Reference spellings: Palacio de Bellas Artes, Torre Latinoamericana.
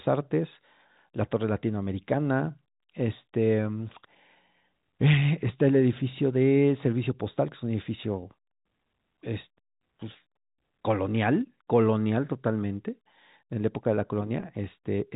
Artes, la Torre Latinoamericana, este, mm, está el edificio de Servicio Postal, que es un edificio es, pues, colonial, colonial totalmente, en la época de la colonia. Este,